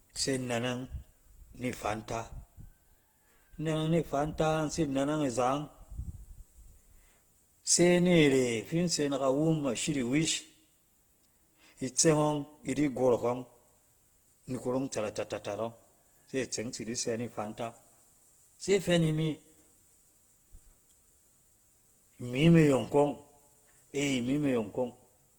se in nɛnɛng ni fantaa, in nɛnɛng ni fantaa, in tsin nɛnɛng iza ɔng, se nire fin se na kawum ashet awish itseng ɔng idi gorok ɔng ni kurong tsaratatatat ɔng. Se itseng tsi di sɛ ni fantaa, se ifɛ ni mi, lmi me yong kong, ey imi me yong kong,